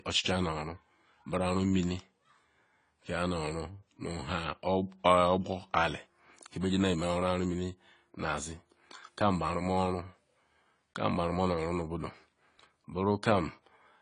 ocluchi ano ru buru aru nimi ka anoru nu ha ogbo eli ke beji nu oru aru mini nazi kam bu aru maru kam aru mana oru nu budu buru kam